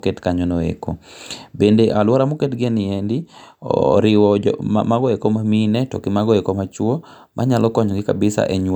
oket ne gi kanyo no e ko bende a luoro ma oket gi ni e ndi o riwo mago e ko ma mine to ma go e ko ma chuwo ma nyalo konyo gi kabisa e